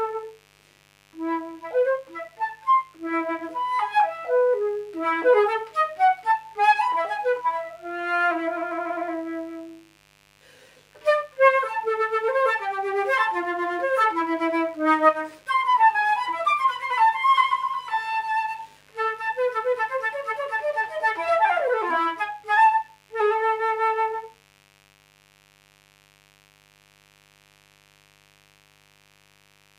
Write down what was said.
Thank you.